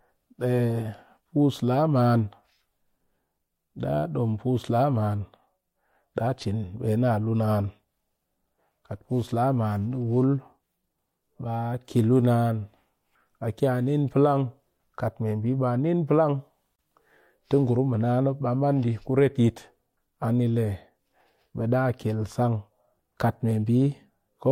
Ɓe puus laa man ɗaa dom puus laa man ɗa cin bee na a luu naan, kat puus laa man ɗɨ wul baa kɨ luu naan a kiya nin plang, kat mee mbi baa nin plang te ngurum mɨ naan mop bam an ɗɨ kuret yit ani le ɓe ɗaa kyel sang kat mee mbi ko